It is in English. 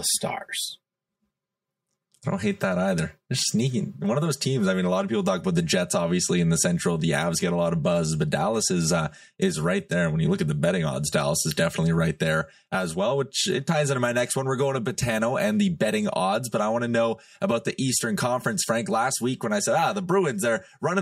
Stars. I don't hate that either. They're sneaking. One of those teams. I mean, a lot of people talk about the Jets, obviously, in the Central. The Avs get a lot of buzz, but Dallas is uh, is right there. And when you look at the betting odds, Dallas is definitely right there as well. Which it ties into my next one. We're going to Betano and the betting odds, but I want to know about the Eastern Conference, Frank. Last week when I said, ah, the Bruins are running